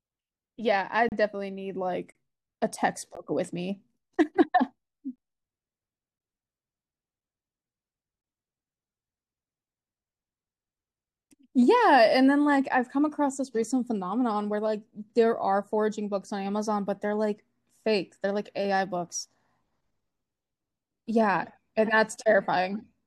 Yeah, I definitely need like a textbook with me. Yeah, and then like I've come across this recent phenomenon where like there are foraging books on Amazon, but they're like fake. They're like AI books. Yeah, and that's terrifying.